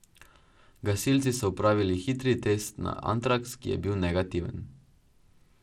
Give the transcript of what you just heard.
Gasilci so opravili hitri test na antraks, ki je bil negativen.